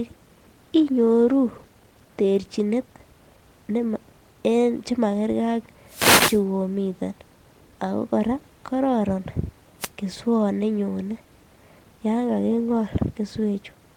inyoruu terchinet en chemakergee ak chuu komiten ako koraa kororon keswot nenyon yon kakingol keswek chuu.